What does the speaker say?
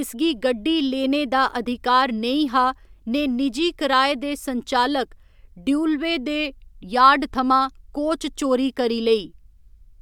जिसगी गड्डी लेने दा अधिकार नेईं हा, ने निजी किराए दे संचालक ड्यूलवे दे यार्ड थमां कोच चोरी करी लेई।